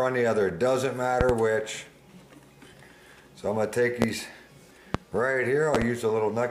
on the other. It doesn't matter which. So I'm going to take these right here. I'll use the little nut